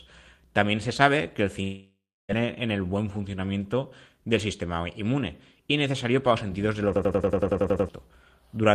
También se sabe que el zinc en el buen funcionamiento del sistema inmune y necesario para los sentidos del gusto. Durante